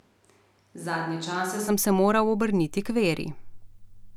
Zadnje čase sem se moral obrniti k veri.